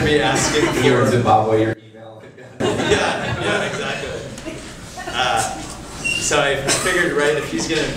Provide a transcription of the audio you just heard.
to be asking. Here Zimbabwe, your email. yeah, yeah, exactly. Uh, so I figured, right, if he's going to